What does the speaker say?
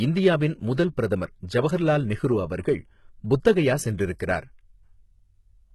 இந்தியாவின் முதல் பிரதமர் ஜவஹர்லால் நெஹ்ரு அவர்கள் புத்த கயா சென்றிருக்கிறார்.